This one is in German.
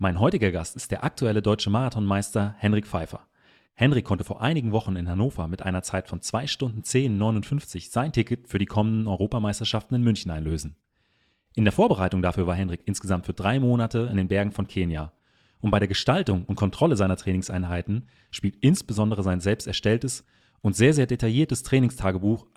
Mein heutiger Gast ist der aktuelle deutsche Marathonmeister Henrik Pfeiffer. Henrik konnte vor einigen Wochen in Hannover mit einer Zeit von 2 Stunden 59 sein Ticket für die kommenden Europameisterschaften in München einlösen. In der Vorbereitung dafür war Henrik insgesamt für drei Monate in den Bergen von Kenia. Und bei der Gestaltung und Kontrolle seiner Trainingseinheiten spielt insbesondere sein selbst erstelltes und sehr, sehr detailliertes Trainingstagebuch